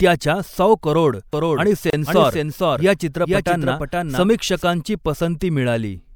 त्याच्या 'सौ करोड' आणि 'सेन्सॉर' या चित्रपटांना समीक्षकांची पसंती मिळाली.